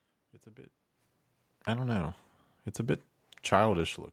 It's a bit I don't know. It's a bit childish